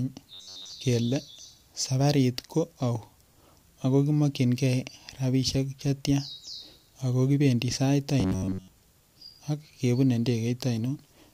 kele safarit ko ou ako ki mokyingei rabisiek Che tyan ako kibendi sait ainon ak kebune Ndegeit ainon